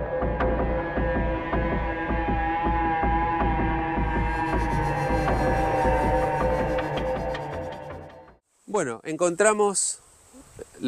Bueno, encontramos